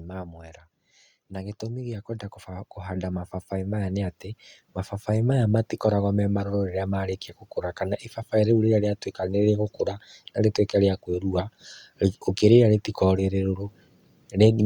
ma mwera, na gĩtũmi gĩa kwenda kũhanda mababaĩ maya nĩ atĩ mababaĩ maya matikoragwa memarũrũ rĩrĩa marĩkia gũkũra kana ibabaĩ rĩũ rĩa rĩatuĩka nĩrĩgũkũra na rĩtuĩke rĩa kwĩrua ũkĩrĩa rĩtĩkoragwa rĩrĩrũrũ,